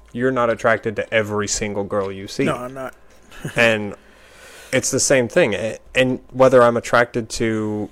you're not attracted to every single girl you see. No, I'm not. and it's the same thing. And whether I'm attracted to